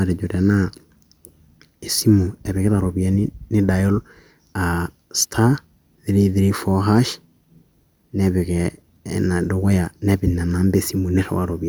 matejo tenaa esimu epikita iropiyiani nidayol *334# nipik enedukuya nepik nena amba esimu nirriwaa iropiyiani.